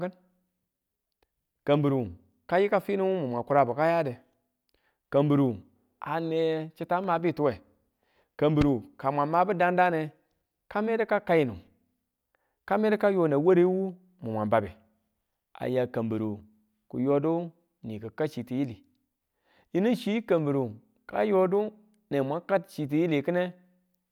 kambiru, ka yikang finuwu wunmwan kurabu ka yade kambiru a ne chita mabituwe, kambiru ka mwan madu dandane kamedu ka kainu kamedu ka yo na ware wu mun mwan babbe, aya kambiru ki yodu ni ki̱ kak chi tiyili, yini chi kambiru kayodu ne mwa kak chi tiyili ki̱ne,